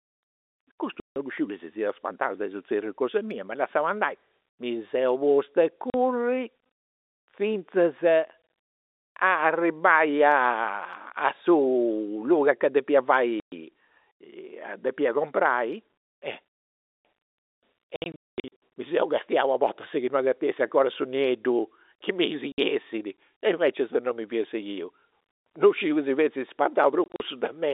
Custu non chi si siat spantau de i' zerrius cosa mia, m'at lassau andai. Mi seu postu a curri finzas a arribai a su logu a ca depia fai depia comporai. E inguni mi seu castiau a bortas chi no biessi 'ncora su nieddu chi mi sighessidi. E inveces non m'iat sighiu. Non sciu chi si fessit spantau prus cussu de